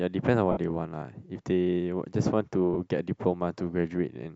yea depend on what they want lah if they just want to get diploma to graduate then